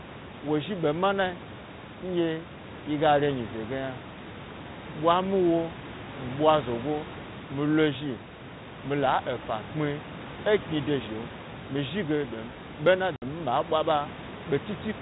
wo zhi ɓe mana nɗye yiga te nyize ga yna ɓwa mi wo mi ɓwa zogo mi lo zhi, mi la epa kpmie kni do zhi'o mi zhige ɗye ɓen mi zhi ma ɓwa ɓa ɓe titi